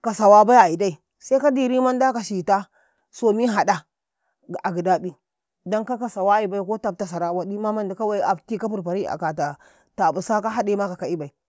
ka sawabai a idai seka diri manda ka shita somi haɗa ga a gidaƃi, dan kaka sawayibai ko tafta sara waɗi ma mandi ka wai afti a furfari akata taƃusa ka haɗu ka ka'ibai